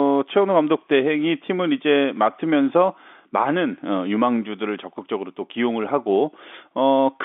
최원호 감독 대행이 팀을 이제 맡으면서 많은 어, 유망주들을 적극적으로 또 기용을 하고 어